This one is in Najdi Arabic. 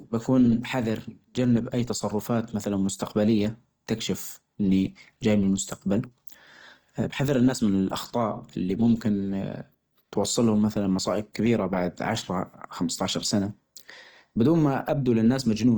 بكون حذر بتجنب أى تصرفات مثلا مستقبلية تكشف إنى جاى من المستقبل، بحذر الناس من الأخطاء اللي ممكن آآ توصلهم مثلا مصائب كبيرة بعد عشرة خمسطعشر سنة بدون ما أبدو للناس